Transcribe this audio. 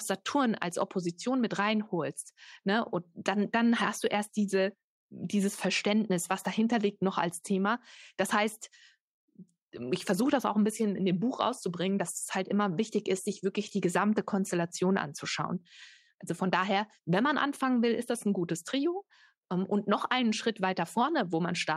Saturn als Opposition mit reinholst, ne, und dann, dann hast du erst diese, dieses Verständnis, was dahinter liegt, noch als Thema. Das heißt, ich versuche das auch ein bisschen in dem Buch rauszubringen, dass es halt immer wichtig ist, sich wirklich die gesamte Konstellation anzuschauen. Also von daher, wenn man anfangen will, ist das ein gutes Trio. Ähm, und noch einen Schritt weiter vorne, wo man